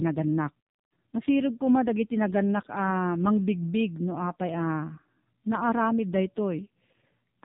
nagannak. Masirog ko ma dagiti nagannak a ah, mangbigbig no apay ah, a ah, naaramid daytoy.